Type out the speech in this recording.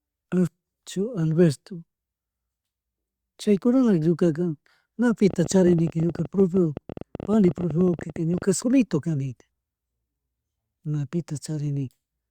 Alberto chaykunala karka ñukaka na pita charinika ñuka propio pani, propio wawkita ñuka solito kanika, na pita charinika